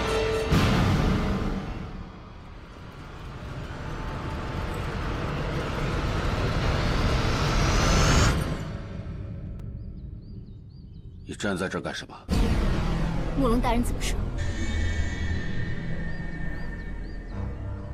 站在这干什么？慕容大人怎么说？